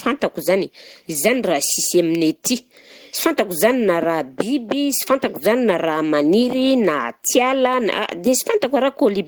fantako zany, zany raha sisy aminay aty, sy fantako zany na raha biby sy fantako zany na raha maniry na atiala dia sy fantako a raha colibri